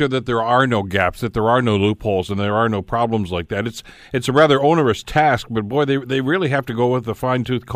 that there are no gaps, that there are no loopholes, and there are no problems like that. It's, it's a rather onerous task, but boy, they, they really have to go with a fine tooth